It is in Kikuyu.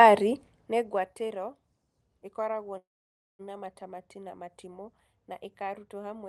nĩ ngwatĩro ĩkoragwo na matamati na matimũ, na ĩkarutwo hamwe